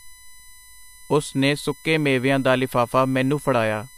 ਉਸ ਨੇ ਸੁੱਕੇ ਮੇਵਿਆਂ ਦਾ ਲਿਫਾਫਾ ਮੈਨੂੰ ਫੜਾਇਆ.